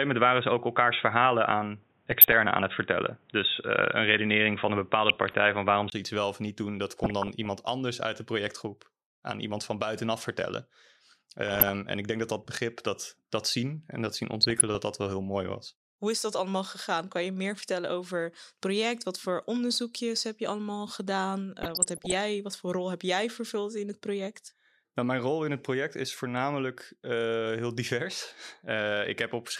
moment waren ze ook elkaars verhalen aan externe aan het vertellen. Dus eh, een redenering van een bepaalde partij van waarom ze iets wel of niet doen, dat kon dan iemand anders uit de projectgroep aan iemand van buitenaf vertellen. Ehm, en ik denk dat dat begrip, dat, dat zien en dat zien ontwikkelen, dat dat wel heel mooi was. Hoe is dat allemaal gegaan? Kan je meer vertellen over het project? Wat voor onderzoekjes heb je allemaal gedaan? Eh, wat heb jij, wat voor rol heb jij vervuld in het project? Nou, mijn rol in het project is voornamelijk eh, heel divers. Eh, ik heb op